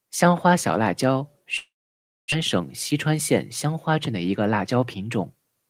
香花小辣椒是南省淅川县香花镇的一个辣椒品种。